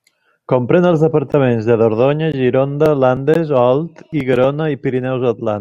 Comprèn els departaments de Dordonya, Gironda, Landes, Olt i Garona i Pirineus